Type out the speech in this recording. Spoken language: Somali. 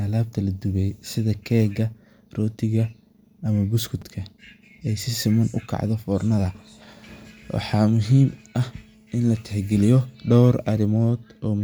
alaabta ladube aay si fican ukacdo foornada, waxaa muhiim ah in la tix galiyo door arimood oo